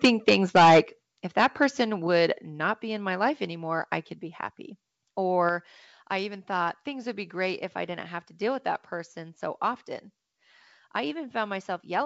think things like, if that person would not be in my life anymore, I could be happy. Or I even thought things would be great if I didn't have to deal with that person so often. I even found myself yelling